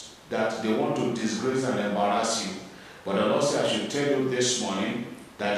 that they want to disgrace and embarrass you. But the Lord said, I should tell you this morning that